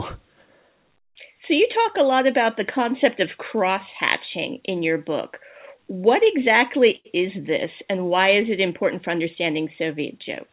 So, you talk a lot about the concept of cross hatching in your book. What exactly is this, and why is it important for understanding Soviet jokes?